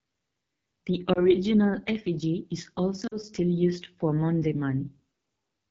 The original effigy is also still used for Maundy money.